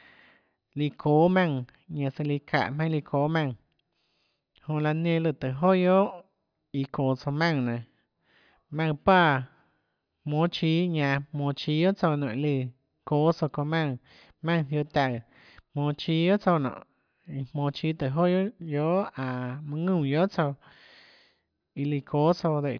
líã çóâ maùnã ñanã søã líã çaùhå jmaønâ líã çóâ maùnã jonã laã enã lùã tùhå joà guiohà iã çoå tsouã maùnã nenã maùnã páã jmónâ chíâ ñanã jmonå chíâ guiohà tsouã nonê lùã çoå tsouã çounã maùnã maùnã ziohå taùå jmonå chíâ guiohà tsouã nonê jmonå chíâ tùhå joà guiohà anå mønâ ðúnã guiohà tsouã iã lùã çóâ tsouã lùhå